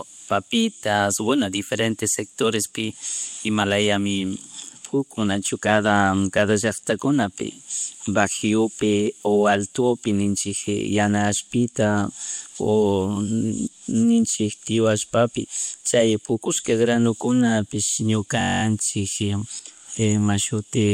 papitas bueno diferentes sectorespi imalayami fukun nachu kada kada llacktakunapi o alto pi ninchik yana allpita o ninchik chay pukushka granokunapish ñukanchik ima shuti